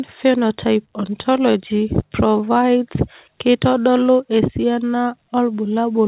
Phenotype Ontology provides keitodolu esiana obulabul